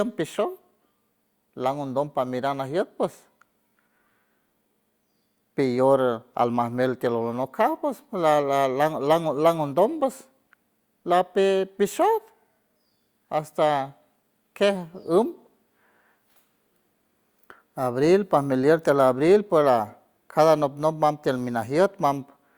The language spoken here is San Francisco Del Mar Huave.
pishon langondom parmiran najiet ps pillor almajmuelt tiel alonok tiel carro la- la- la- pishot hasta kej um abril pajmiliet tiel abril por a cada a nop nop mam tiel minajiet mam